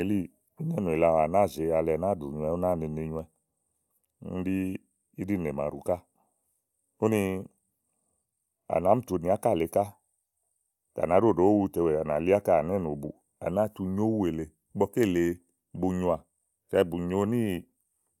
elìi, ínɛ̀nùèle aɖu à nàá zèe alɛ nàá ɖù nyowɛ únáa nene nyowɛ úni ɖí íɖì nè nàaɖu ká úni à nàá mì tu nì áka lèe ká tè ànaá ɖoɖò úwù tè ànàlí áki à ni énoò buù ànàaa tu nyo úwù èle ígbɔké lee bu nyoà bu nyo ní